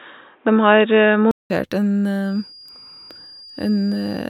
Dem har montert en en